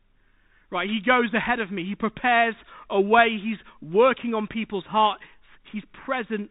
right? He goes ahead of me, he prepares a way, he's working on people's hearts, he's present